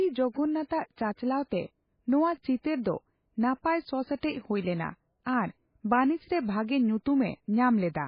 ᱡᱚᱜᱚᱱᱱᱟᱛᱷ ᱟᱜ ᱪᱟᱪᱟᱣᱞᱟ ᱛᱮ ᱱᱳᱣᱟ ᱪᱤᱛᱟᱹᱨ ᱫᱚ ᱱᱟᱯᱟᱭ ᱥᱚᱼᱥᱮᱴᱮᱡ ᱦᱳᱭ ᱞᱮᱱᱟ ᱟᱨ ᱵᱟᱹᱱᱤᱡ ᱨᱮ ᱵᱷᱟᱜᱮ ᱧᱩᱛᱩᱢ ᱮ ᱧᱟᱢ ᱞᱮᱫᱟ ᱾